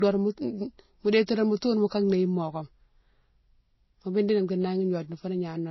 doron mo déti doron mo toune moka néghine mokama, mo bidini nangui gnode na founi gna